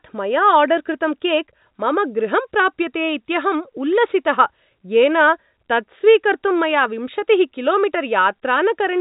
मया आर्डर् कृतं केक् मम गृहं प्राप्यते इत्यहम् उल्लसितः, येन तत् स्वीकर्तुं मया विंशतिः किलोमीटर् यात्रा न